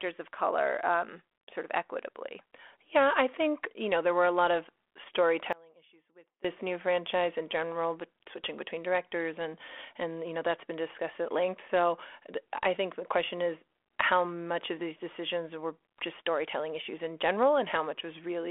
of color um, sort of equitably? Yeah, I think you know there were a lot of storytelling this new franchise in general, but switching between directors and and you know that's been discussed at length. So th- I think the question is how much of these decisions were just storytelling issues in general, and how much was really